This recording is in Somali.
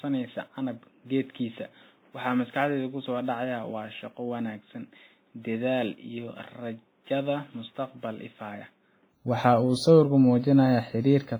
goosanaysa canab geedkiisa, waxa maskaxdayda kusoo dhacaya shaqo wanaagsan, dedaal iyo rajada mustaqbal ifaya. Waxa uu sawirku muujinayaa xiriirka